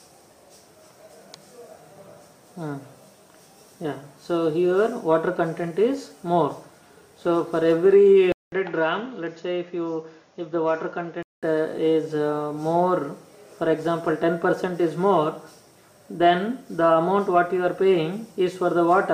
Hmm yeah so here water content is more so for every 100 gram let's say if you if the water content uh, is uh, more for example 10% is more then the amount what you are paying is for the water